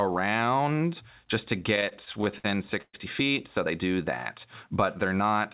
around just to get within 60 feet. So they do that, but they're not